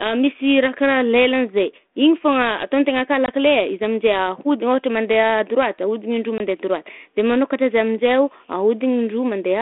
misy i raha karaha lelagny zay, igny fôgna atôn-tegna akà la clé e, izy aminje ahodigny ôhatra mandeha à droite ahodigny indroa mande droite. De magnokatra azy aminjeo ahodigny indroa mande à